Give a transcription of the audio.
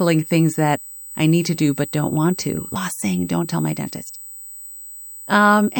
things that I need to do but don't want to, flossing, don't tell my dentist. Um,